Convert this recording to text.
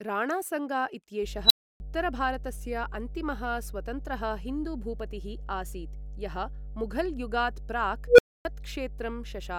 राणासङ्गा इत्येषः उत्तरभारतस्य अन्तिमः स्वतन्त्रः हिन्दू भूपतिः आसीत् यः मुघल् युगात् प्राक् बृहत्क्षेत्रं शशास।